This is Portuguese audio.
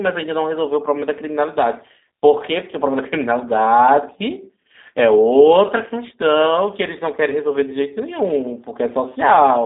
mas ainda não resolveu o problema da criminalidade. Por quê? Porque o problema da criminalidade é outra questão que eles não querem resolver de jeito nenhum, porque é social,